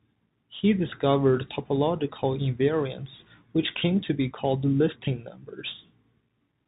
He discovered topological invariants which came to be called Listing numbers.